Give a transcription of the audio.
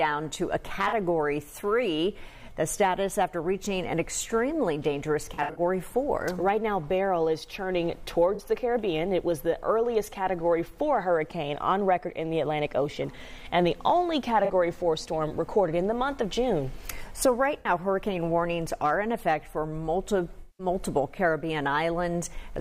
down to a category three. The status after reaching an extremely dangerous category four. Right now, Beryl is churning towards the Caribbean. It was the earliest category four hurricane on record in the Atlantic Ocean and the only category four storm recorded in the month of June. So right now, hurricane warnings are in effect for multi multiple Caribbean islands